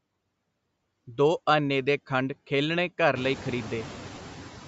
ਦੋ ਆਨੇ ਦੇ ਖੰਡ ਖੇਲਣੇ ਘਰ ਲਈ ਖਰੀਦੇ.